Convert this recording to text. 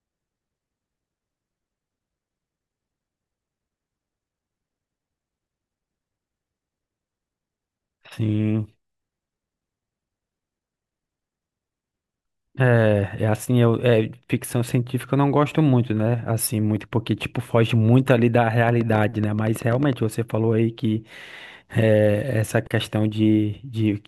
É, sim. É, é assim, eu, é, ficção científica eu não gosto muito, né? Assim, muito, porque, tipo, foge muito ali da realidade, né? Mas realmente, você falou aí que. é, essa questão de, de,